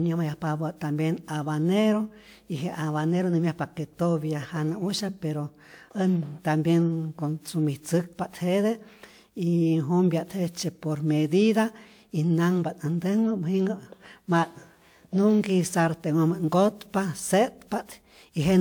nyäjmayajpapä tambien abanero, y je abanero nämyajpa que topya jana'usyak pero än tambien nconsumitzäkpa't jete, y jumpya't jejtzye por medida y nanhpa't äj ntänhmä, jinhä ma't nunhki sarte'nhojmä't nkotpa se'tpa't y jenä